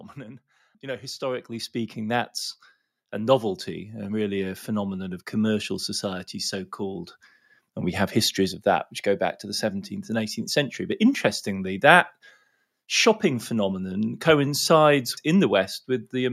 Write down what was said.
phenomenon. You know, historically speaking, that's a novelty and really a phenomenon of commercial society, so called. And we have histories of that, which go back to the 17th and 18th century. But interestingly, that shopping phenomenon coincides in the West with the